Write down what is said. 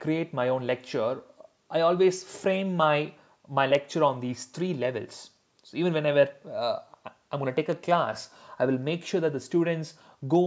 create my own lecture, I always frame my, my lecture on these three levels. So even whenever uh, I'm going to take a class, I will make sure that the students go